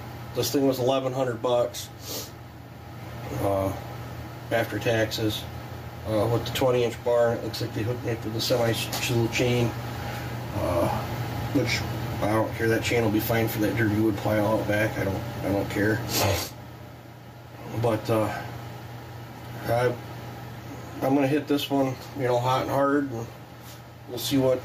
this thing was 1100 bucks uh, after taxes. Uh, with the 20 inch bar. It looks like they hooked me up with a semi chisel chain, uh, which I don't care. That chain will be fine for that dirty wood pile out back. I don't, I don't care. But uh, I, I'm gonna hit this one, you know, hot and hard, and we'll see what.